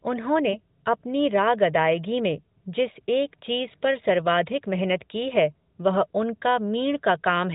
उन्होंने, अपनी राग अदायगी में, जिस एक चीज़ पर सर्वाधिक मेहनत की है, वह उनका मींड़ का काम